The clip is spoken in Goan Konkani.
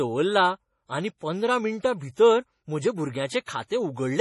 दवरला आनी पंदरा मिण्टांभीतर म्हज्या भुरग्याचें खातें उगडलें